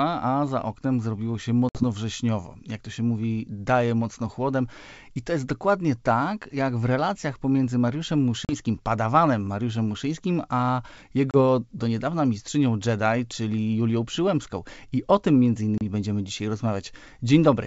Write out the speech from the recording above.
a za oknem zrobiło się mocno wrześniowo. Jak to się mówi, daje mocno chłodem. I to jest dokładnie tak, jak w relacjach pomiędzy Mariuszem Muszyńskim, padawanem Mariuszem Muszyńskim, a jego do niedawna mistrzynią Jedi, czyli Julią Przyłębską. I o tym między innymi będziemy dzisiaj rozmawiać. Dzień dobry.